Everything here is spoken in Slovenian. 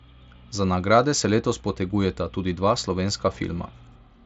Za nagrade se letos potegujeta tudi dva slovenska filma.